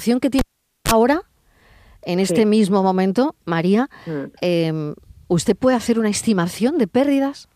que tiene ahora, en este mismo momento, María? Mm. Em, ¿Usted puede hacer una estimación de pérdidas?